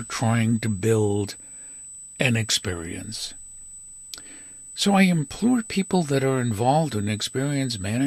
trying to build an experience. So I implore people that are involved in experience